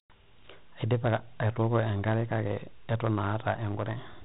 Aidipa atooko enkare kake eton aata enkure.